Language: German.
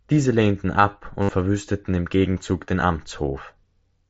Diese lehnten ab und verwüsteten im Gegenzug den Amtshof.